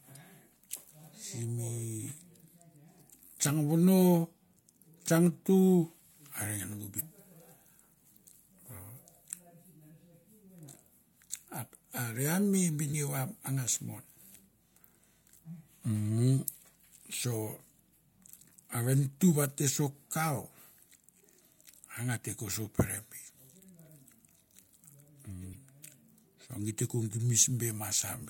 Simi tsang vono, tsang tu are an bu Are an mi benengeu a angas mon 'umm' sor are e ntu va te so kau a nga te so ko pere ber'umm' gi te ko gimis be ma sa be